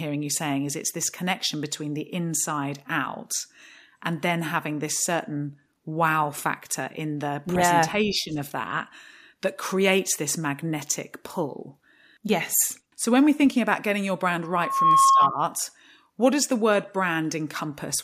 hearing you saying is it's this connection between the inside out and then having this certain wow factor in the presentation yeah. of that that creates this magnetic pull. Yes. So when we're thinking about getting your brand right from the start, what does the word brand encompass?